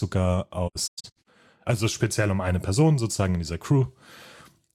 Asuka aus, also speziell um eine Person sozusagen in dieser Crew.